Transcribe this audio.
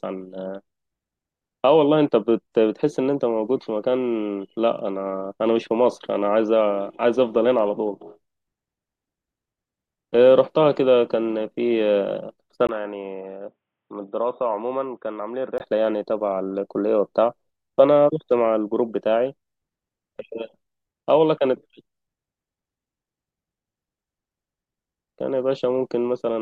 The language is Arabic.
عن اه والله انت بت... بتحس ان انت موجود في مكان لا انا انا مش في مصر انا عايز أ- عايز افضل هنا على طول آه، رحتها كده كان في آه، سنة يعني آه، من الدراسة عموما كان عاملين رحلة يعني تبع الكلية وبتاع فانا رحت مع الجروب بتاعي اه والله كانت كان يا باشا ممكن مثلا